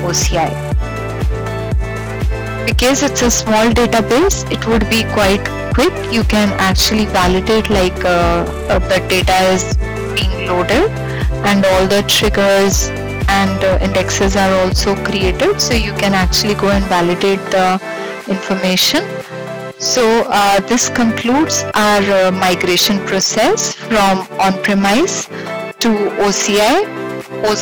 OCI. Because it's a small database, it would be quite quick. You can actually validate like uh, uh the data is and all the triggers and uh, indexes are also created so you can actually go and validate the information so uh, this concludes our uh, migration process from on-premise to OCI